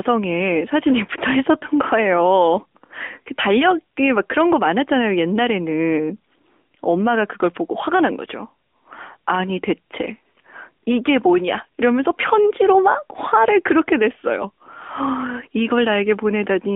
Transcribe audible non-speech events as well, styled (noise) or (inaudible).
여성의 사진이 (laughs) 붙어 있었던 거예요. 그 달력이 막 그런 거 많았잖아요. 옛날에는 엄마가 그걸 보고 화가 난 거죠. 아니 대체 이게 뭐냐 이러면서 편지로 막 화를 그렇게 냈어요. 이걸 나에게 보내다니